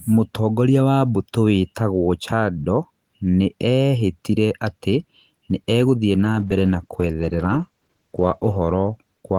Mũtongoria wa Mbũtũ withagwo Kyando nĩ eehĩtire atĩ nĩ egũthiĩ na mbere na kwetherera kwa ũhoro kwa